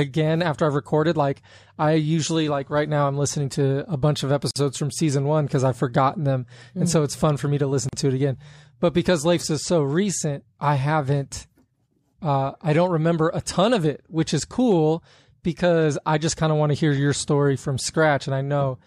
again after I've recorded. Like I usually like right now I'm listening to a bunch of episodes from season one because I've forgotten them, mm-hmm. and mm. so it's fun for me to listen to it again. But because Leif's is so recent, I haven't. Uh, I don't remember a ton of it, which is cool because I just kind of want to hear your story from scratch, and I know